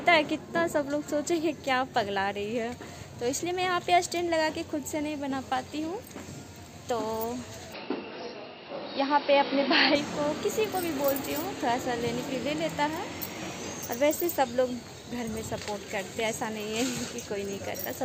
पता है कितना सब लोग सोचेंगे क्या पगला रही है तो इसलिए मैं यहाँ पे स्टैंड लगा के खुद से नहीं बना पाती हूँ तो यहाँ पे अपने भाई को किसी को भी बोलती हूँ थोड़ा सा लेने के लिए ले लेता है और वैसे सब लोग घर में सपोर्ट करते हैं ऐसा नहीं है कि कोई नहीं करता